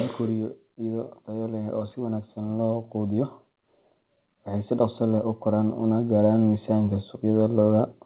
la koriyo ido tayo leh oo si wanaagsan loo quudiyo, waxay si dhakhso leh u koraan una gaaraan miisaanka suuqyada looga